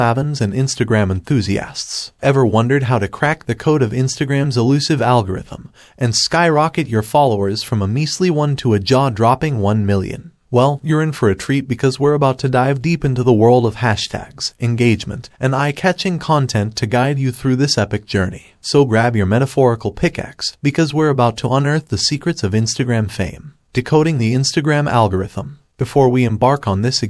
mavens and Instagram enthusiasts. Ever wondered how to crack the code of Instagram's elusive algorithm and skyrocket your followers from a measly one to a jaw-dropping 1 million? Well, you're in for a treat because we're about to dive deep into the world of hashtags, engagement, and eye-catching content to guide you through this epic journey. So grab your metaphorical pickaxe because we're about to unearth the secrets of Instagram fame. Decoding the Instagram algorithm. Before we embark on this